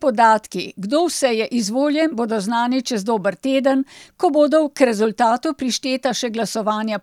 podatki, kdo vse je izvoljen, bodo znani čez dober teden, ko bodo k rezultatu prišteta še glasovanja